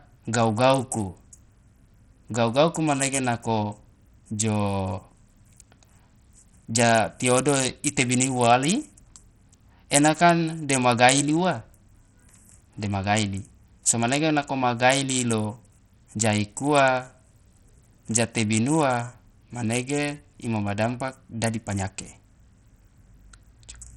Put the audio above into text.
gau- gauku gau- gauku manege nako jo ja tiodo itebini uwali ena kan dema gailiuwa dema gaili so manege nako ma gaili lo ja aikuwa ja tebinuwa manege imama dampak dadi panyake.